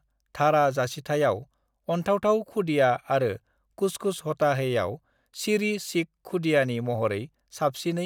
धारा जासिथाइयाव (confused) अनथावथाव खुदिया आरो कुछ कुछ होता है आव सिरि सिख खुदियानि महरै साबसिननै